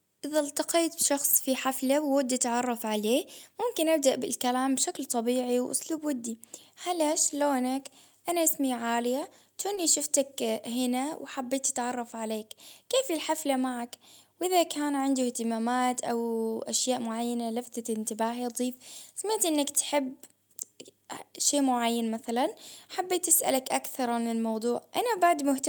إلتقيت بشخص في حفلة وهو يتعرف عليه، ممكن أبدأ بالكلام بشكل طبيعي وإسلوب ودي، هلا شلونك؟ أنا إسمي عالية، كوني شفتك هنا وحبيت أتعرف عليك، كيف الحفلة معك؟ وإذا كان عنده إهتمامات أو أشياء معينة لفتت إنتباهي أضيف سمعت إنك تحب شيء معين مثلا، حبيت أسألك أكثر عن الموضوع، أنا بعد مهتمة